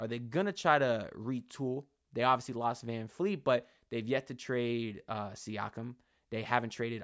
Are they going to try to retool? They obviously lost VanVleet, but they've yet to trade uh, Siakam. They haven't traded